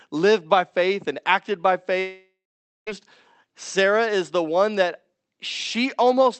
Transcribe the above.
lived by faith and acted by faith used. Sarah is the one that she almost